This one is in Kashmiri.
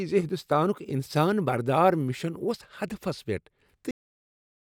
ز ہنٛدستانک انسان بردار مشن اوس ہدفس پیٹھ تہٕ جلدی